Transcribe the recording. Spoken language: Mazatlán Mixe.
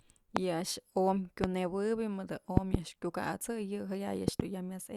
Yë a'ax omy kunëbëbyë mëdë omyë a'ax kyukasëy yë ja'ay a'ax dun ya myas